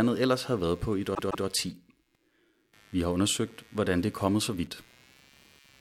landet ellers havde været på i et årti. Vi har undersøgt, hvordan det er kommet så vidt.